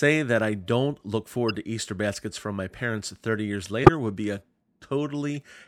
say that I don't look forward to Easter baskets from my parents 30 years later would be a totally